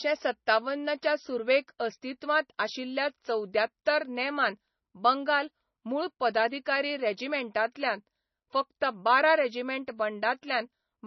सत्तावन च्या सुर्वेक अस्तित्वांत आशिल्ल्या चवद्यांत्तर नेमान बंगाल मुळ पदाधिकारी रेजिमेंटांतल्यान फकत बारा रेजिमेंट बंडांतल्यान